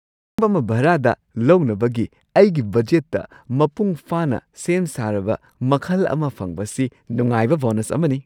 ꯑꯃ ꯚꯥꯔꯥꯗ ꯂꯧꯅꯕꯒꯤ ꯑꯩꯒꯤ ꯕꯖꯦꯠꯇꯥ ꯃꯄꯨꯡ ꯐꯥꯅꯥ ꯁꯦꯝ ꯁꯥꯔꯕ ꯃꯈꯜ ꯑꯃ ꯐꯪꯕꯁꯤ ꯅꯨꯡꯉꯥꯏꯕ ꯕꯣꯅꯁ ꯑꯃꯅꯤ꯫